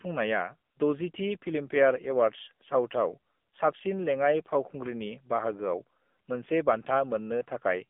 दिन्थिफुंनाया 60 थि Filmfare awards साउथआव साबसिन लेङाय फावखुंग्रीनि बाहागोआव मोनसे बान्था मोन्नो थाखाय